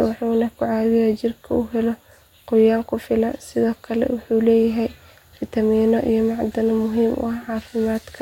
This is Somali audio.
wuxuuna caawiyaa in jirka uu helo qoyaan ku filan sidoo kale wuxuu leeyahay fiitamiinno iyo macdano muhiim u ah caafimaadka